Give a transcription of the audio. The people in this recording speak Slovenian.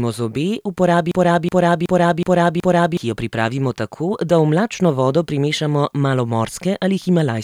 zobe, uporabimo ki jo pripravimo tako, da v mlačno vodo primešamo malo morske ali himalajske